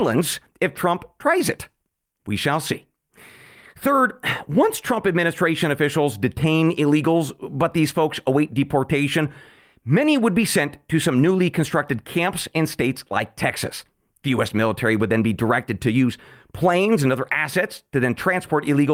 violence if Trump tries it. We shall see. Third, once Trump administration officials detain illegals, but these folks await deportation, many would be sent to some newly constructed camps in states like Texas. The U.S. military would then be directed to use planes and other assets to then transport illegals